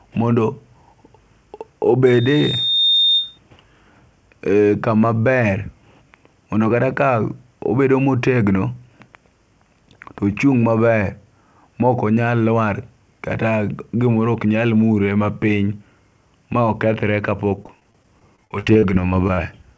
mondo obede e kama ber mondo kata ka obedo motegno tochung' maber mok onya lwar kata gimoro ok nyal mule mapiny ma okethre kapok otegno maber